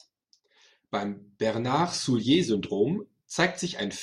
Beim Bernard-Soulier-Syndrom zeigt sich ein